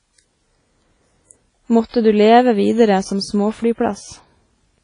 Måtte du leve videre som småflyplass!